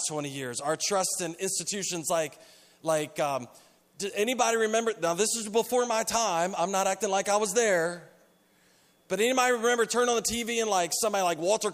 20 years. Our trust in institutions like, like um, anybody remember? Now, this is before my time. I'm not acting like I was there. But anybody remember turn on the TV and like somebody like Walter